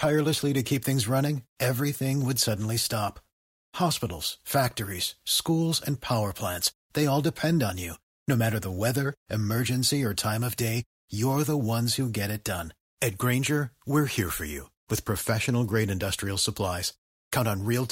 tirelessly to keep things running, everything would suddenly stop. Hospitals, factories, schools, and power plants, they all depend on you. No matter the weather, emergency, or time of day, you're the ones who get it done. At Grainger, we're here for you with professional-grade industrial supplies. Count on real-time